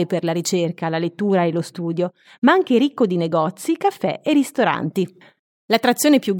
per la ricerca, la lettura e lo studio, ma anche ricco di negozi, caffè e ristoranti. L'attrazione più